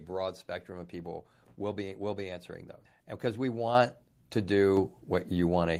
broad spectrum of people will be will be answering those. Because we want to do what you want to